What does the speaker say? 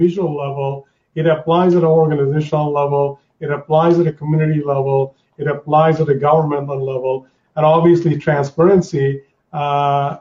individual level, it applies at an organizational level, it applies at a community level, it applies at a governmental level, and obviously transparency. Uh,